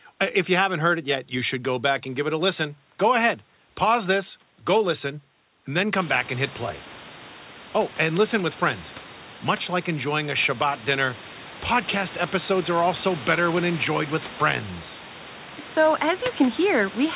if you haven't heard it yet, you should go back and give it a listen. Go ahead, pause this, go listen, and then come back and hit play. Oh, and listen with friends. Much like enjoying a Shabbat dinner, podcast episodes are also better when enjoyed with friends. So, as you can hear, we